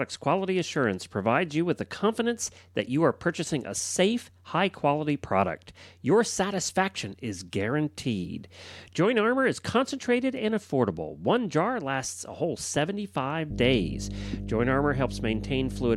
Quality Assurance provides you with the confidence that you are purchasing a safe, high quality product. Your satisfaction is guaranteed. Joint Armor is concentrated and affordable. One jar lasts a whole 75 days. Joint Armor helps maintain fluid